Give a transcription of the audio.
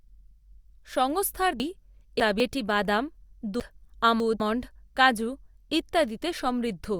সংস্থার দাবি, এটি বাদাম, দুধ, অ্যামণ্ড, কাজু, ইত্যাদিতে সমৃদ্ধ